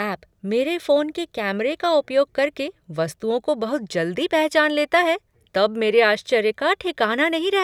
app मेरे phone के कैमरे का उपयोग करके वस्तुओं को बहुत जल्दी पहचान लेता है तब मेरी आश्चर्य का ठिकाना नहीं